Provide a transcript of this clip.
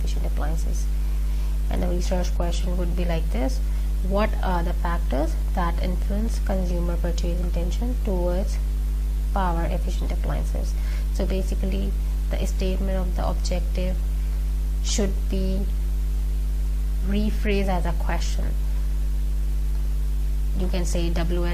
efficient appliances and the research question would be like this what are the factors that influence consumer purchase intention towards power efficient appliances so basically the statement of the objective should be rephrased as a question you can say WH